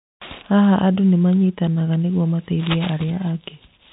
Haha, andũ nĩ manyitanaga nĩguo mateithie arĩa angĩ.